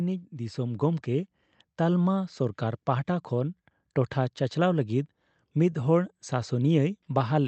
ᱨᱤᱱᱤᱡᱽ ᱫᱤᱥᱚᱢ ᱜᱚᱢᱜᱮ ᱛᱟᱞᱢᱟ ᱥᱚᱨᱠᱟᱨ ᱯᱟᱦᱴᱟ ᱠᱷᱚᱱ ᱴᱚᱴᱷᱟ ᱪᱟᱪᱞᱟᱣ ᱞᱟᱹᱜᱤᱫ ᱢᱤᱫᱦᱚᱲ ᱥᱟᱥᱚᱱᱤᱭᱟᱹᱭ ᱵᱟᱦᱟᱞ